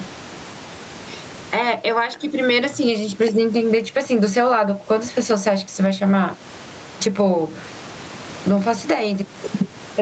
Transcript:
É, eu acho que primeiro, assim, a gente precisa entender, tipo assim, do seu lado, quantas pessoas você acha que você vai chamar? Tipo, não faço ideia, entendeu? Eu